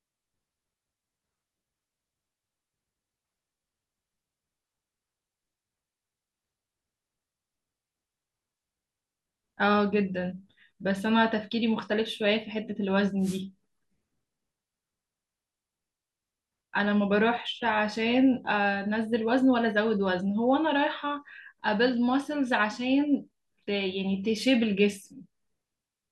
اه جدا بس انا تفكيري مختلف شوية في حتة الوزن دي انا ما بروحش عشان انزل وزن ولا ازود وزن هو انا رايحة ابيلد ماسلز عشان ت... يعني تشيب الجسم